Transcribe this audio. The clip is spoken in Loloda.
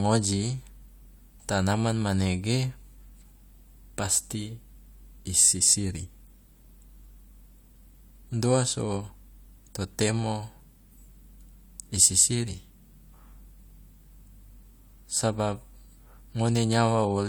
ngoji tanaman manege pasti i sisiri, doa so to temo i sisiri? Sabab ngone nyawa o